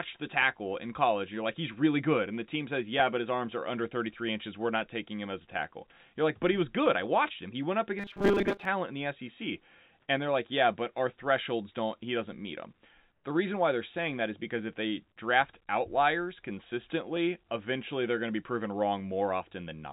the tackle in college. You're like, he's really good. And the team says, yeah, but his arms are under 33 inches. We're not taking him as a tackle. You're like, but he was good. I watched him. He went up against really good talent in the SEC. And they're like, yeah, but our thresholds don't, he doesn't meet them. The reason why they're saying that is because if they draft outliers consistently, eventually they're going to be proven wrong more often than